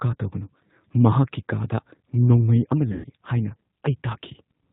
ꯇꯧꯒꯅꯨ꯫ ꯃꯍꯥꯛꯀꯤ ꯀꯥꯗ ꯅꯣꯡꯃꯩ ꯑꯃ ꯍꯥꯏꯅ ꯑꯩ ꯇꯥꯈꯤ꯫